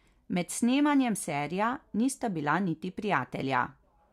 Med snemanjem serija nista bila niti prijatelja.